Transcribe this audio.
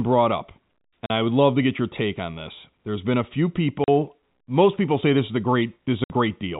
brought up, and I would love to get your take on this. There's been a few people, most people say this is a great this is a great deal.